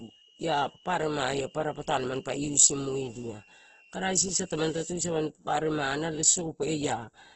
paparema ea eh papara patalo manipa iusidia, kraisis iamanito papararemai nalo sopo ea